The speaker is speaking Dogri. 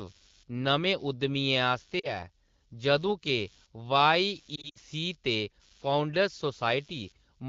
नमें उद्यमियें आस्तै ऐ जदूं के वाई. ई. सी. ते फाउंडर्स सोसायटी